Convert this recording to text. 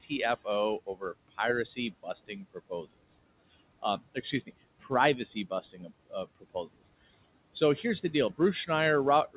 GTFO over piracy busting proposals. Um, excuse me, privacy busting uh, proposals. So here's the deal Bruce Schneier, Ro-